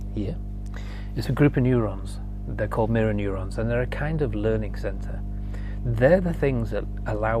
here, is a group of neurons they're called mirror neurons and they're a kind of learning center. They're the things that allow